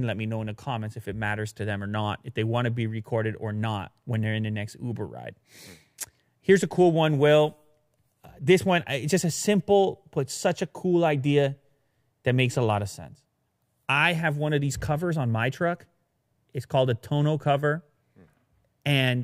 let me know in the comments if it matters to them or not, if they want to be recorded or not when they're in the next Uber ride. Mm. Here's a cool one, Will this one, it's just a simple, but such a cool idea that makes a lot of sense. I have one of these covers on my truck. It's called a tonneau cover. And